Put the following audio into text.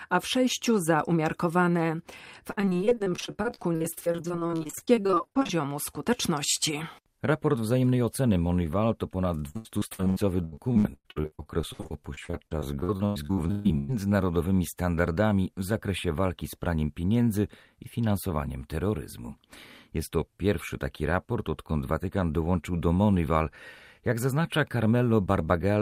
a w sześciu za umiarkowane. W ani jednym przypadku nie stwierdzono niskiego poziomu skuteczności. Raport wzajemnej oceny Monival to ponad 200-stronicowy dokument, który okresowo poświadcza zgodność z głównymi międzynarodowymi standardami w zakresie walki z praniem pieniędzy i finansowaniem terroryzmu. Jest to pierwszy taki raport, odkąd Watykan dołączył do Monival. Jak zaznacza Carmelo Barbagallo,